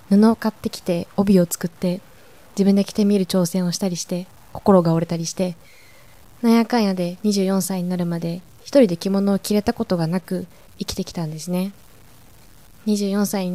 布を買ってきて帯を作って、自分で着てみる挑戦をしたりして、心が折れたりして、なんやかんやで24歳になるまで一人で着物を着れたことがなく生きてきたんですね。24歳に